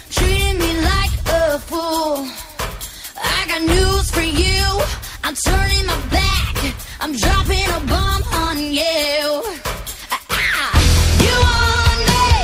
treating me like a fool. I got news for you. I'm turning my back. I'm driving.